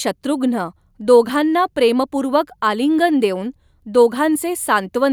शत्रुघ्न दोघांना प्रेमपूर्वक आलिंगन देऊन दोघांचे सांत्वन